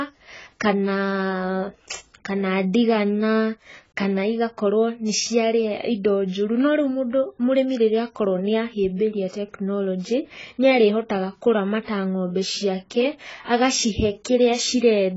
kana kana ndigana, kana igakorwo nĩ ciarĩa indo njũru no rĩu mũndũ mũrĩmi rĩrĩa akorwo nĩ ahĩmbĩria tekinoronjĩ, nĩ arĩhotaga kũramata ng'ombe ciake, agacihe kĩrĩa cirenda,